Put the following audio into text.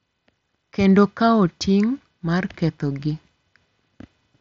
Kendo kawo ting’ mar kethogi.